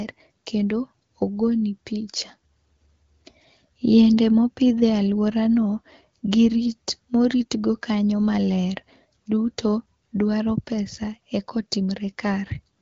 kendo ogo ni picha. Yiende mo opidh e aluorano gi rit ma orit go kanyo maber duto dwaro pesa mondo ka otimre maber.